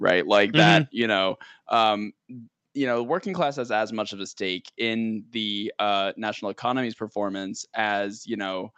right like mm-hmm. that you know um you know working class has as much of a stake in the uh, national economy's performance as you know